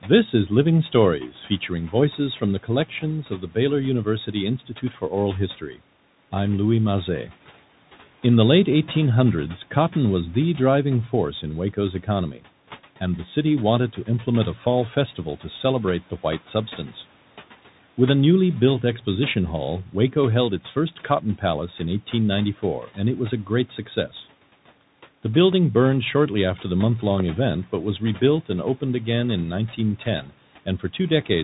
This is Living Stories, featuring voices from the collections of the Baylor University Institute for Oral History. I'm Louis Mazet. In the late 1800s, cotton was the driving force in Waco's economy, and the city wanted to implement a fall festival to celebrate the white substance. With a newly built exposition hall, Waco held its first cotton palace in 1894, and it was a great success. The building burned shortly after the month long event, but was rebuilt and opened again in 1910, and for two decades